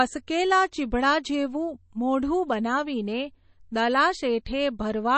ફસકેલા ચીભડા જેવું મોઢું બનાવીને, દલાશેઠે ભરવાડ